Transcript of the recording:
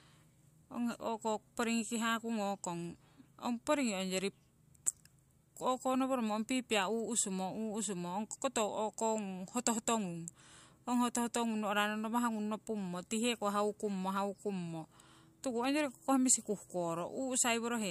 Ong o'ko poringiki haku ngokong, ong poringii ongyori o'konoworomo ong pipia uu'sumo uu'sumo ongko koto o'ko ngung hotohoto ngung, ong hotohoto ngung no'ra ngawah nopungmo tii heko haukungmo haukummo tuku ongyori koh misi koh kuhkoro uu'saiworo